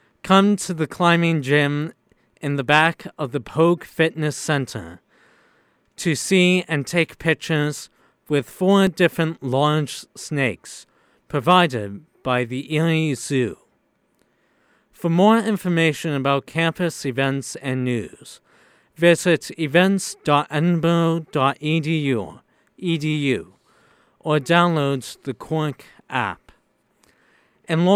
Come to the climbing gym in the back of the Pogue Fitness Center to see and take pictures with four different large snakes provided by the Erie Zoo. For more information about campus events and news, Visit events.edinboro.edu edu, or download the CORQ app. In